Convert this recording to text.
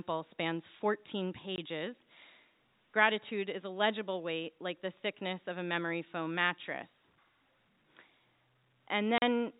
spans 14 pages. Gratitude is a legible weight, like the thickness of a memory foam mattress. And then